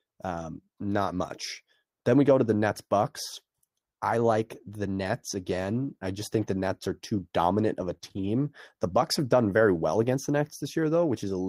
um, not much. Then we go to the Nets Bucks. I like the Nets again. I just think the Nets are too dominant of a team. The Bucks have done very well against the Nets this year, though, which is a